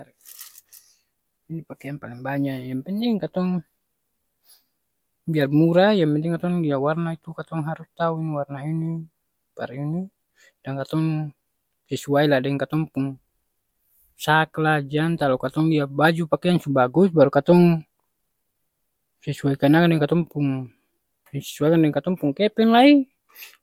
Pakiang paleng banya e yang penting katong biar murah yang penting katong lia warna itu katong harus tau warna ini par ini, deng katong sesuailah deng katong pung sak lai. Jang talalu katong lia baju pakiang su bagus baru katong sesuaikan akang deng katong pung, seng sesuaikan deng katong pung kepeng lai,